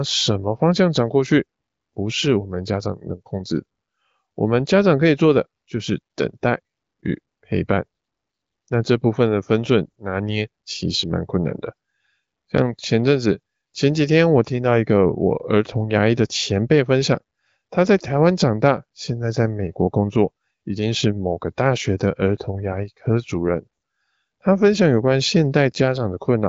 什么方向长过去，不是我们家长能控制。我们家长可以做的就是等待与陪伴。那这部分的分寸拿捏，其实蛮困难的。像前阵子。前几天我听到一个我儿童牙医的前辈分享，他在台湾长大，现在在美国工作，已经是某个大学的儿童牙医科主任。他分享有关现代家长的困